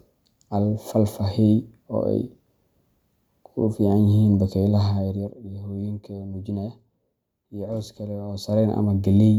alfalfa hay oo ay u fiican yihiin bakeylaha yar yar iyo hooyooyinka nuujinaya, iyo caws kale oo sarreen ama galley